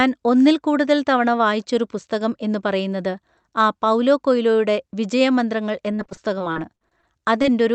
ഒന്നിൽ കൂടുതൽ തവണ വായിച്ചൊരു പുസ്തകo എന്ന് പറയുന്നത് ആ പൗലോ കൊയ്ലോയുടെ വിജയമന്ത്രങ്ങൾ എന്ന പുസ്‌തകമാണ്. അതെൻ്റൊരൂ